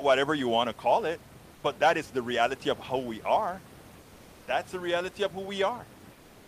whatever you want to call it, but that is the reality of how we are. That's the reality of who we are.